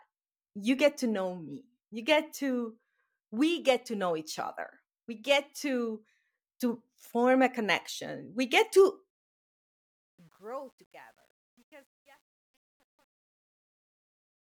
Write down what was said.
you get to know me. You get to, we get to know each other. We get to, to form a connection. We get to grow together because yes, this is a podcast show. I never done a